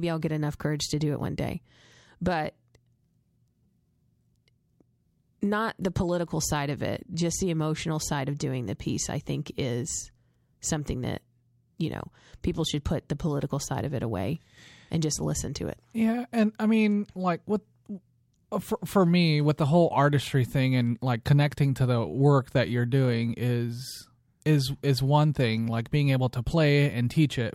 I'll get enough courage to do it one day. But not the political side of it, just the emotional side of doing the piece, I think is something that, you know, people should put the political side of it away and just listen to it. Yeah. And I mean, like, what uh, for, for me with the whole artistry thing and like connecting to the work that you're doing is is is one thing, like being able to play and teach it,